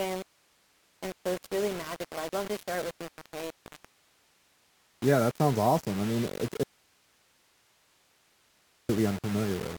confidence. And so it's really magical. I'd love to share it with you someday if you want. Yeah, that sounds awesome. I mean, it's completely unfamiliar with.